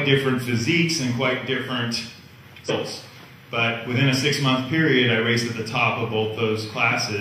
different physiques and quite different skills. But within a six month period, I raced at the top of both those classes,